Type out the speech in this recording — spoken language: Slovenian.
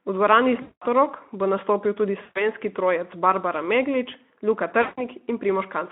V dvorani Zlatorog bo nastopil tudi slovenski trojec Barbara Meglič, Luka Trtnik in Primož Kancler.